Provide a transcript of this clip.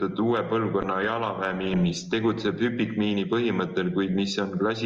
uue põlvkonna jalaväemiin, mis tegutseb hüpikmiini põhimõttel, kuid mis on